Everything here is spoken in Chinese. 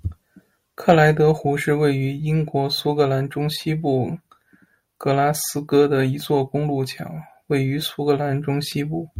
克莱德弧是位于英国苏格兰中西部格拉斯哥的一座公路桥，位于苏格兰中西部。